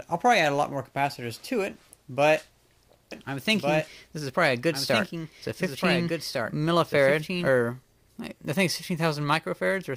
I'll probably add a lot more capacitors to it, but I'm thinking this is probably a good start. It's a 15 millifarad, or I think it's 15,000 microfarads or